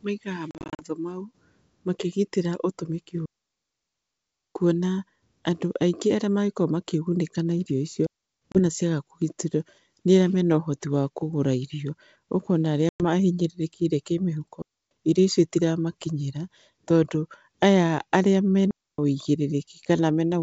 Maĩgaga mawatho maũ makĩgĩtĩra ũtũmĩki kũona andũ aingĩ arĩa magĩkorwo magĩgũnĩka nĩ ĩrĩo icio, wona ciaga kũgĩtĩrwo nĩ arĩa mena ũhotĩ wa kũgũra irio, ũkona arĩa mahĩnyĩrĩrĩkĩire kĩmũhũko, irio icio itĩramakĩnyĩra tondũ aya arĩa mena wĩigĩrĩrĩki kana mena